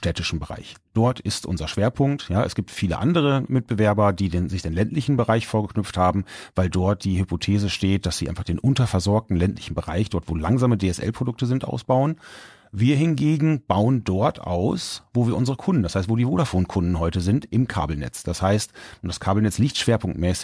städtischen Bereich. Dort ist unser Schwerpunkt. Ja, es gibt viele andere Mitbewerber, die den, sich den ländlichen Bereich vorgeknüpft haben, weil dort die Hypothese steht, dass sie einfach den unterversorgten ländlichen Bereich, dort wo langsame DSL-Produkte sind, ausbauen. Wir hingegen bauen dort aus, wo wir unsere Kunden, das heißt, wo die Vodafone-Kunden heute sind, im Kabelnetz. Das heißt, und das Kabelnetz liegt schwerpunktmäßig